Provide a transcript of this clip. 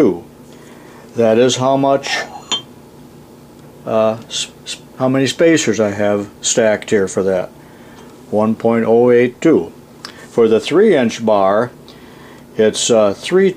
That is how much uh, how many spacers I have stacked here for that. 1.082. For the 3 inch bar, it's uh, 3